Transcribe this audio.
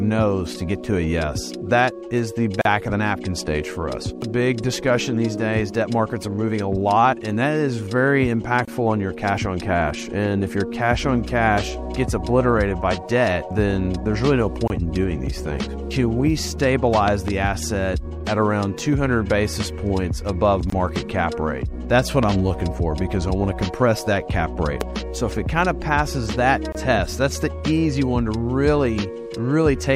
no's to get to a yes. That is the back of the napkin stage for us. A big discussion these days, debt markets are moving a lot, and that is very impactful on your cash on cash. And if your cash on cash gets obliterated by debt, then there's really no point in doing these things. Can we stabilize the asset at around 200 basis points above market cap rate. That's what I'm looking for because I want to compress that cap rate. So if it kind of passes that test, that's the easy one to really really take